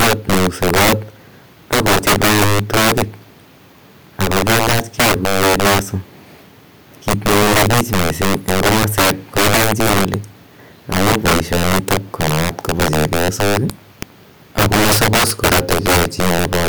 ne use koot ak kochope amitwogik ak ko kelach gei kou chepyoso, kiit ne mile piich missing eng' komasep Kalenjin oli amu poishonitok ko naat ko pa chepyosok, ako ma suppose korate ge chi ne